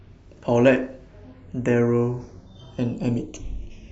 Paulette Darrel and Emmitt